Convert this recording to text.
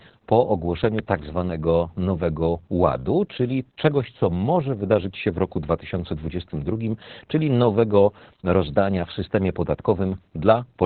po ogłoszeniu tak zwanego Nowego Ładu, czyli czegoś, co może wydarzyć się w roku 2022, czyli nowego rozdania w systemie podatkowym dla